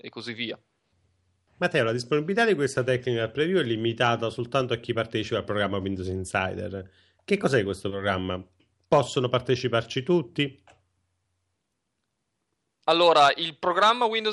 e così via. Matteo, la disponibilità di questa tecnica al preview è limitata soltanto a chi partecipa al programma Windows Insider. Che cos'è questo programma? Possono parteciparci tutti? Allora, il programma Windows